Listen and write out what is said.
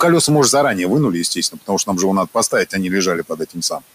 колеса, может, заранее вынули, естественно, потому что нам же его надо поставить, они лежали под этим сам.